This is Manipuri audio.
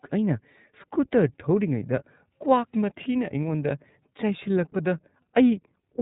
ꯑꯩꯅ ꯁ꯭ꯀꯨꯇꯔ ꯊꯧꯔꯤꯉꯩꯗ ꯀ꯭ꯋꯥꯛ ꯃꯊꯤꯅ ꯑꯩꯉꯣꯟꯗ ꯆꯥꯏꯁꯤꯜꯂꯛꯄꯗ ꯑꯩ